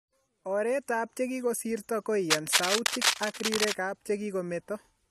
Oreet ap chegigosiirto koiyaan sautik ak riirek ap chekokomeeto.